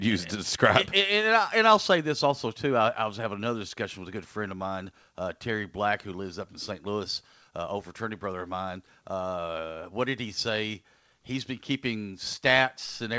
use to describe. And, and, I, and I'll say this also too. I, I, was having another discussion with a good friend of mine, uh, Terry Black, who lives up in St. Louis, uh, old fraternity brother of mine. Uh, what did he say? He's been keeping stats and